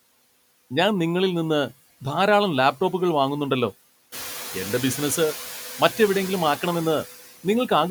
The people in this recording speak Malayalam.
ഞാൻ നിങ്ങളിൽ നിന്ന് ധാരാളം ലാപ്ടോപ്പുകൾ വാങ്ങുന്നുണ്ടല്ലോ. എന്റെ ബിസിനസ്സ് മറ്റെവിടെയെങ്കിലും ആക്കണെമന്ന് നിങ്ങൾക്ക്